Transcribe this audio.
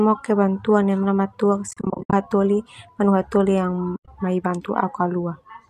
moke bantuan neme lamatuak semoga manu hatoli yang mai bantu au kalua.